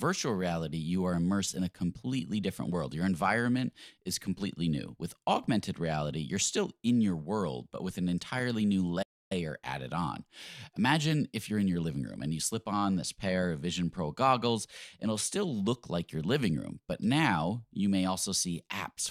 virtual reality, you are immersed in a completely different world. Your environment is completely new. With augmented reality, you're still in your world, but with an entirely new layer added on. Imagine if you're in your living room and you slip on this pair of Vision Pro goggles, and it'll still look like your living room, but now you may also see apps